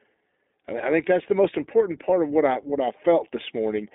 I think that's the most important part of what I what I felt this morning